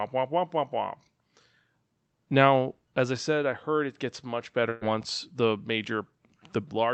Womp, womp, womp, womp, womp. Now, as I said, I heard it gets much better once the major, the large